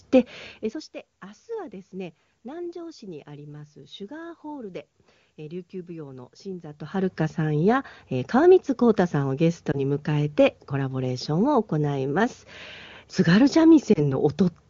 て、えー、そして明日はですね南城市にありますシュガーホールで、えー、琉球舞踊の新里遥さんや、えー、川光光太さんをゲスト迎えてコラボレーションを行います。津軽三味線の音っ